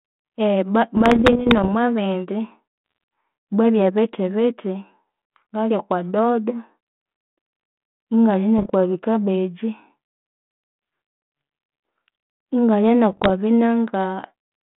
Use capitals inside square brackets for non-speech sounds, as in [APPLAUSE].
[HESITATION] bwathen nomwabindi bwa byebithi bithi, ngalya okwadodo, ingaya nokwabicabbage, ingalya nokwabinanga [HESITATION]